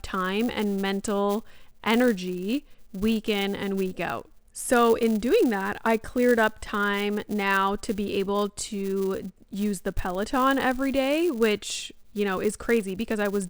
time and mental energy week in and week out. So, in doing that, I cleared up time now to be able to use the Peloton every day, which you know, is crazy because I was